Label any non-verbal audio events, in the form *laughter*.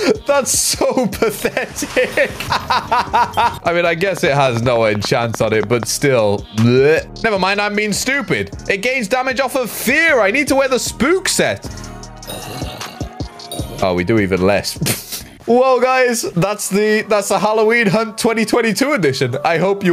*laughs* That's so *laughs* pathetic. I mean, I guess it has no enchant on it, but still. Bleh. Never mind, I'm being stupid. It gains damage off of fear. I need to wear the spook set. Oh, we do even less. *laughs* Well, guys, that's the that's the Halloween Hunt 2022 edition. I hope you